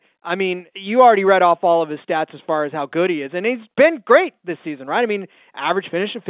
I mean, you already read off all of his stats as far as how good he is, and he's been great this season, right? I mean, average finish in